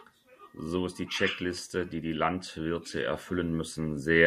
So ist die Checkliste, die die Landwirte erfüllen müssen, sehr